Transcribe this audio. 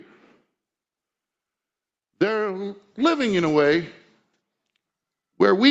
They're living in a way where we